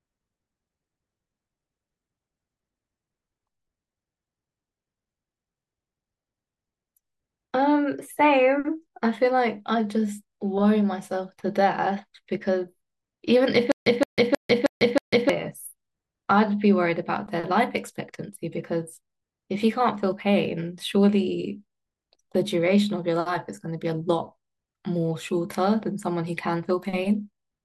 Um, same. I feel like I just worry myself to death because even if this, I'd be worried about their life expectancy because if you can't feel pain, surely the duration of your life is going to be a lot more shorter than someone who can feel pain.